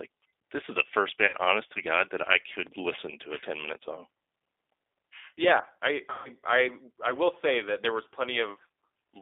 like this is the first band, honest to God, that I could listen to a ten minute song. Yeah, I I I, I will say that there was plenty of